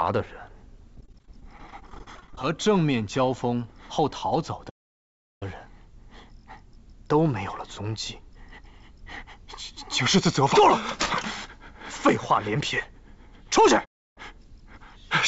的人，和正面交锋后逃走的人。都没有了踪迹，请世子责罚。够了！废话连篇，出去！